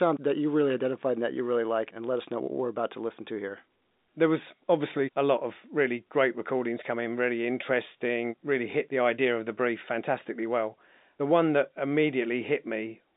sound that you really identified and that you really like, and let us know what we're about to listen to here. There was obviously a lot of really great recordings coming, really interesting, really hit the idea of the brief fantastically well. The one that immediately hit me